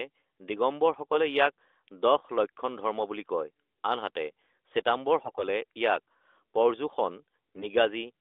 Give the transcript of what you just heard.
দিগম্বৰসকলে ইয়াক দশ লক্ষণ ধৰ্ম বুলি কয়, আনহাতে শ্বেতাম্বৰসকলে ইয়াক পৰ্যুষণ ("নিগাজী"